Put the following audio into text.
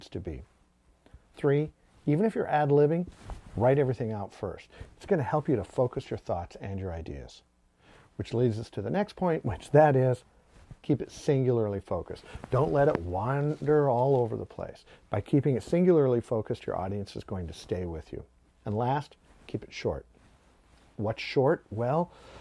to be. Three, even if you're ad libbing, write everything out first. It's going to help you to focus your thoughts and your ideas. Which leads us to the next point, which that is keep it singularly focused. Don't let it wander all over the place. By keeping it singularly focused, your audience is going to stay with you. And last, keep it short. What's short? Well,